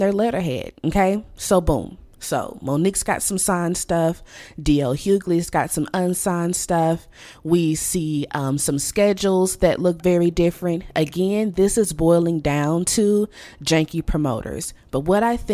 their letterhead. Okay, so boom. So Monique's got some signed stuff. DL Hughley's got some unsigned stuff. We see um, some schedules that look very different. Again, this is boiling down to janky promoters. But what I think